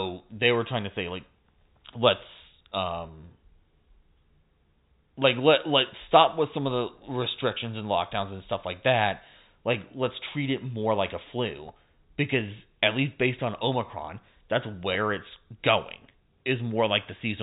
they were trying to say like let's um like let let stop with some of the restrictions and lockdowns and stuff like that. Like let's treat it more like a flu because at least based on Omicron, that's where it's going is more like the seasonal